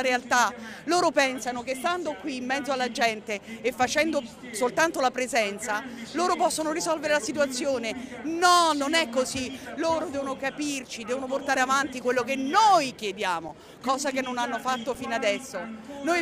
realtà. Loro pensano che stando qui in mezzo alla gente e facendo soltanto la presenza, loro possono risolvere la situazione. No, non è così. Loro devono capirci, devono portare avanti quello che noi chiediamo, cosa che non hanno fatto fino adesso. Noi